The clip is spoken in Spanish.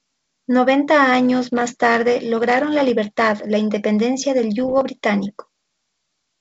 Noventa años más tarde lograron la libertad la independencia del yugo británico.